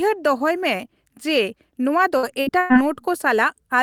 ᱫᱚᱦᱚᱭ ᱢᱮ ᱡᱮ ᱱᱚᱣᱟ ᱫᱚ ᱮᱴᱟᱜ ᱱᱳᱴ ᱠᱚ ᱥᱟᱞᱟᱜ